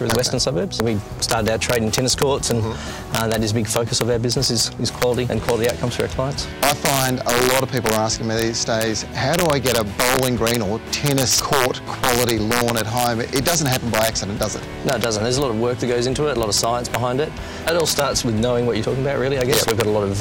through the western suburbs. We started our trade in tennis courts and mm -hmm. uh, that is a big focus of our business is, is quality and quality outcomes for our clients. I find a lot of people are asking me these days, how do I get a bowling green or tennis court quality lawn at home? It doesn't happen by accident, does it? No, it doesn't. There's a lot of work that goes into it, a lot of science behind it. It all starts with knowing what you're talking about, really, I guess. Yep. We've got a lot of